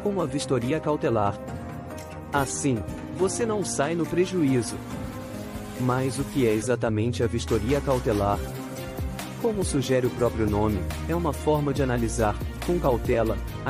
como a vistoria cautelar. Assim, você não sai no prejuízo. Mas o que é exatamente a vistoria cautelar? Como sugere o próprio nome, é uma forma de analisar, com cautela,